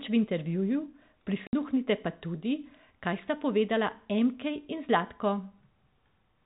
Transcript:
v intervjuju, prisluhnite pa tudi, kaj sta povedala Emkej in Zlatko!